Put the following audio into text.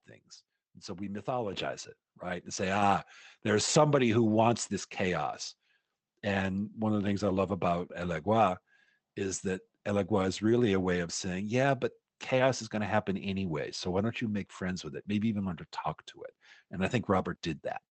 things. And so we mythologize it right? And say, ah, there's somebody who wants this chaos. And one of the things I love about Elegua is that Elegua is really a way of saying, yeah, but chaos is going to happen anyway. So why don't you make friends with it? Maybe even learn to talk to it. And I think Robert did that.